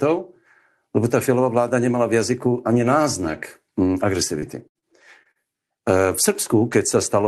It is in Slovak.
lebo tá fialová vláda nemala v jazyku ani náznak mm, agresivity. E, v Srbsku, keď sa stalo